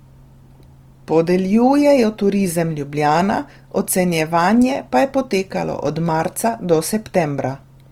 Podeljuje jo Turizem Ljubljana, ocenjevanje pa je potekalo od marca do septembra.